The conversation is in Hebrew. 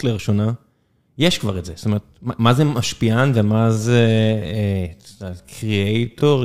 לראשונה, יש כבר את זה. זאת אומרת, מה זה משפיען ומה זה, אה, את יודעת, קריאייטור,